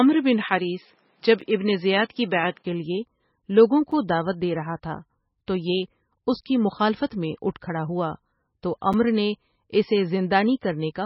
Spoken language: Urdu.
عمرو بن حریث جب ابن زیاد کی بیعت کیلئے لوگوں کودعوت دے رہا تھا تو یہ اس کی مخالفت میں اٹھ کھڑا ہوا تو عمرو نے اسے زندانی کرنے کا